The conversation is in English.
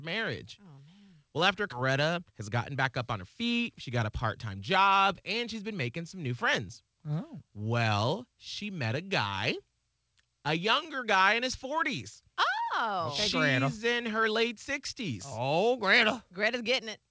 marriage. Oh, well, after a Greta has gotten back up on her feet. She got a part time job and she's been making some new friends. Oh. Well, she met a guy, a younger guy in his 40s. Oh. Oh. She's Greta. in her late 60s. Oh, Greta. Greta's getting it.